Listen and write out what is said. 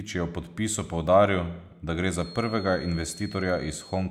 je ob podpisu poudaril, da gre za prvega investitorja iz Hong